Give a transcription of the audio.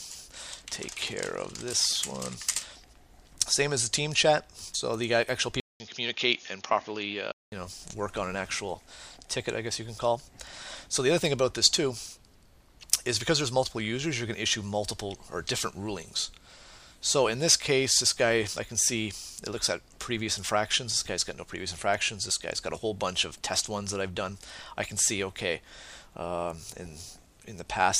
take care of this one. Same as the team chat, so the actual people can communicate and properly, uh, you know, work on an actual ticket, I guess you can call. So the other thing about this too is because there's multiple users, you can issue multiple or different rulings. So in this case, this guy, I can see it looks at previous infractions. This guy's got no previous infractions. This guy's got a whole bunch of test ones that I've done. I can see, okay, um, in, in the past,